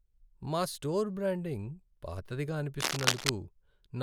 మా store branding పాతదిగా అనిపిస్తున్నందుకు